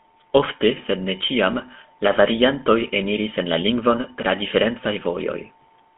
Ofte, sed ne ĉiam, la variantoj eniris en la lingvon tra diferencaj vojoj.